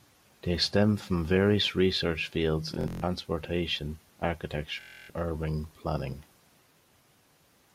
They stem from various research fields in transportation, architecture urban planning.